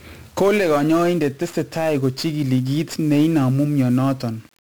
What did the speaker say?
Kole kanyoindet tesetai kochigili kiit neinomu myonoton